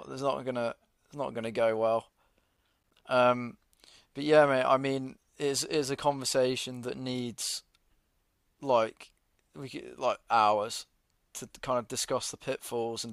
it's not gonna, it's not gonna go well. Um, but yeah, mate. I mean, it's it's a conversation that needs like we could, like hours to kind of discuss the pitfalls and